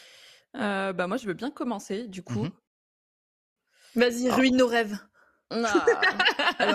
euh, bah, moi, je veux bien commencer, du coup. Mhm. Vas-y, ruine nos rêves. Ah. Alors,